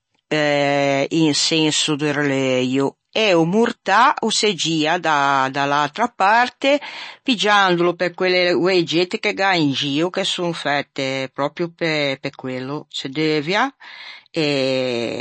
in senso do releuio e o mortâ o se gio da l'atra parte piggiandolo pe quelle oegette che gh'à in gio che son fæte pròpio pe quello se